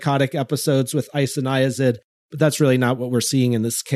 psychotic episodes with isoniazid, but that's really not what we're seeing in this